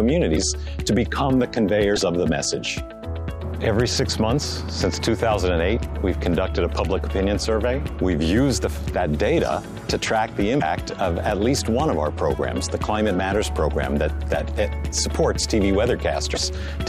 communities to become the conveyors of the message. Every six months since 2008, we've conducted a public opinion survey. We've used the, that data to track the impact of at least one of our programs, the Climate Matters program that, that eh, supports TV weathercasters